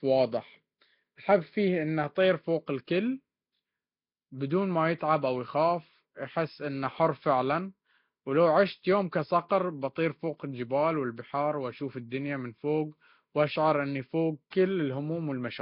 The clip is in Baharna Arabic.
واضح. أحب فيه إنه يطير فوق الكل، بدون ما يتعب أو يخاف، يحس إنه حر فعلاً. ولو عشت يوم كصقر، بأطير فوق الجبال والبحار، وأشوف الدنيا من فوق، وأشعر إني فوق كل الهموم